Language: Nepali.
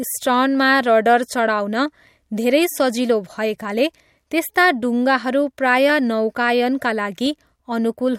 स्टर्नमा रडर चढाउन धेरै सजिलो भएकाले, त्यस्ता डुङ्गाहरू प्राय नौकायनका लागि अनुकूल